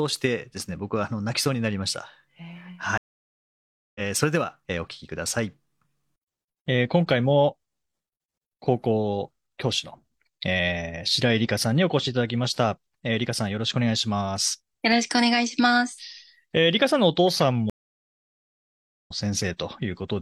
動してですね、僕はあの泣きそうになりました。はー、それでは、えー、お聞きください。えー、今回も高校教師の、えー、白井理香さんにお越しいただきました。えー、理香さんよろしくお願いします。よろしくお願いします。えー、理香さんのお父さんも、先生ということ